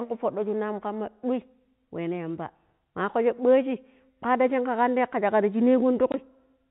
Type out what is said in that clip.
elanku fuɗɗo shunna mu kama ɗuai weno yamba ma kako sha ɓaji kwada shin ga kan de kaja kar shinagon ta ƙwi